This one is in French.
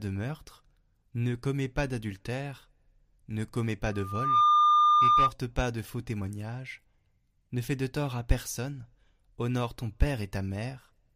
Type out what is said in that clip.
de meurtre, ne commets pas d'adultère, ne commets pas de vol, ne porte pas de faux témoignages, ne fais de tort à personne, Honore ton père et ta mère.